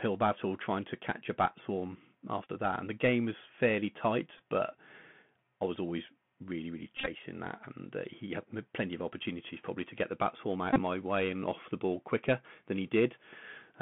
uphill battle trying to catch a bat swarm after that. And the game was fairly tight, but I was always really, really chasing that, and uh, he had plenty of opportunities probably to get the bat swarm out my way and off the ball quicker than he did.